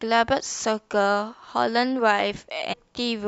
Circus Holland Rive Road